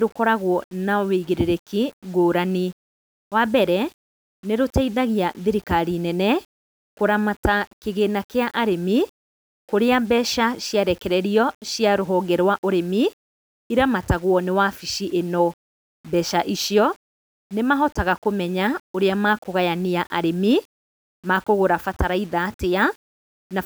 rũkoragwo na wĩigĩrĩriki ngũrani. Wambere nĩ rũteithagia thirikari nene kũramata kĩgĩna kĩa arĩmi kũrĩa mbeca ciarekererio cia rũhonge rwa ũrĩmi iramatagwo nĩ wabici ĩno. Mbeca icio nĩ mahotaga kũmenya ũrĩa mekũgayania arĩmi makũgũra bataraitha atĩa na